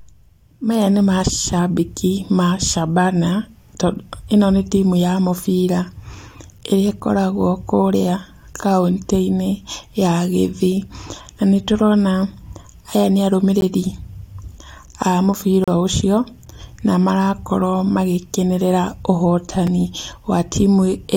Maya nĩ macabĩki ma cabana, to ĩno nĩ timu ya mũbira ĩrĩa ĩkoragwo kũrĩa kaũntĩinĩ ya gĩthii na nĩtũrona aya nĩ arũmĩrĩri a mũbira ũcio, na marakorwo magĩkenerera ũhotani wa timu